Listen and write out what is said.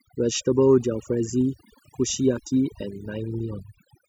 Vegetable Jalfrezi Kushiyaki and Naengmyeon